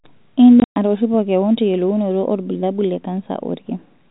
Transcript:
Indim atoripo kewon teyiolounoto ilbulabul le kansa oolki.